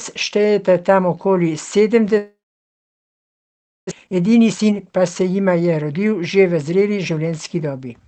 štejeta tam okoli sedemdeset edini sin pa se jima je rodil že v zreli življenjski dobi.